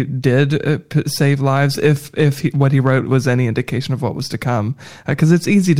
did uh, p- save lives if if he, what he wrote was any indication of what was to come because uh, it's easy to